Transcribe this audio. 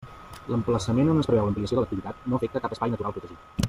L'emplaçament on es preveu l'ampliació de l'activitat no afecta cap espai natural protegit.